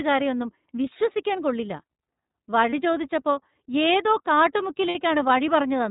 നാട്ടുകാരെ ഒന്നും വിശ്വസിക്കാൻ കൊള്ളില്ല; വഴി ചോദിച്ചപ്പോ ഏതോ കാട്ടുമുക്കിലേക്കാണ് വഴി പറഞ്ഞ് തന്നത്.